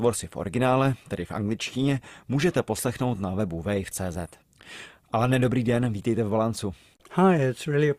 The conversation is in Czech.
si v originále, tedy v angličtině, můžete poslechnout na webu wave.cz. Ale dobrý den, vítejte v Balancu. Hi, it's really a